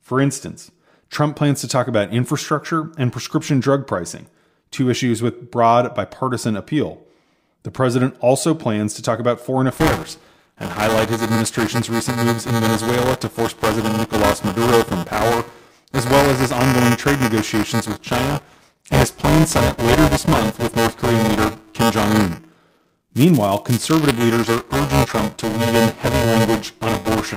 For instance, Trump plans to talk about infrastructure and prescription drug pricing, two issues with broad bipartisan appeal. The president also plans to talk about foreign affairs and highlight his administration's recent moves in Venezuela to force President Nicolas Maduro from power, as well as his ongoing trade negotiations with China and his planned summit later this month with North Korean leader Kim Jong un. Meanwhile, conservative leaders are urging Trump to weave in heavy language on abortion.